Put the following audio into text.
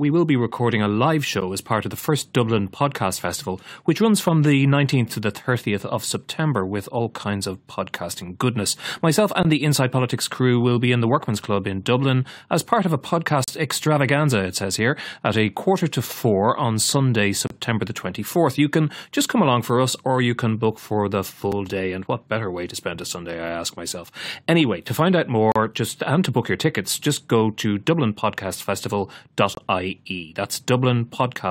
we will be recording a live show as part of the first Dublin Podcast Festival, which runs from the 19th to the 30th of September with all kinds of podcasting goodness. Myself and the Inside Politics crew will be in the Workman's Club in Dublin as part of a podcast extravaganza, it says here, at a quarter to four on Sunday, September the 24th. You can just come along for us or you can book for the full day. And what better way to spend a Sunday, I ask myself. Anyway, to find out more just and to book your tickets, just go to Dublin Podcast Festival.ie. That's Dublin Podcast